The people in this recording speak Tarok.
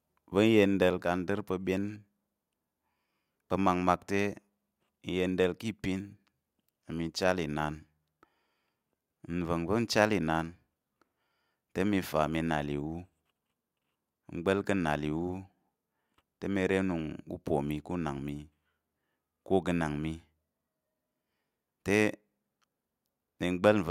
va̱ nyenda̱l kang dər pa̱ byen pa̱ makmak te, mi yenda̱l ka̱ ipin te mi chal inan nva̱ngva̱ mi chal inan te mi fa mi nal ìwu mi gba̱l ka̱ nal ìwu te mi re nung u upo mi ká̱ unang ká̱ ogənang mi te mi gba̱l nva̱